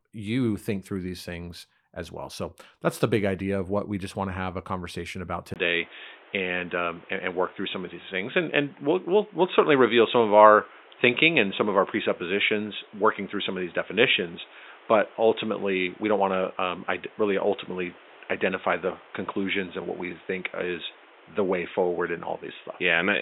you think through these things as well. So that's the big idea of what we just want to have a conversation about today, and um, and, and work through some of these things. And and we'll we'll we'll certainly reveal some of our thinking and some of our presuppositions, working through some of these definitions. But ultimately, we don't want to um, I really ultimately identify the conclusions and what we think is the way forward and all these stuff. Yeah, and